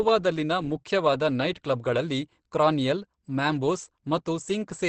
ಗೋವಾದಲ್ಲಿನ ಮುಖ್ಯವಾದ ನೈಟ್ಕ್ಲಬ್ಗಳಲ್ಲಿ Chronicle, Mambo's ಮತ್ತು ಸಿಂಕ್